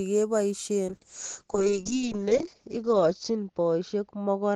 keboisie koek kiy neikochoni boisiek